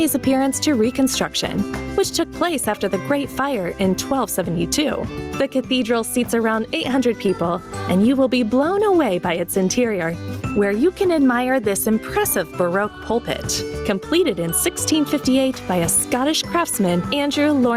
appearance to Reconstruction, which took place after the Great Fire in 1272. The cathedral seats around 800 people, and you will be blown away by its interior, where you can admire this impressive Baroque pulpit completed in 1658 by a Scottish craftsman, Andrew